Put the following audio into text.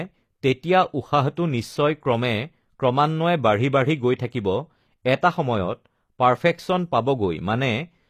তেতিয়া উশাহটো নিশ্চয় ক্ৰমে ক্ৰমান্বয়ে বাঢ়ি বাঢ়ি গৈ থাকিব এটা সময়ত পাৰ্ফেকচন পাবগৈ মানে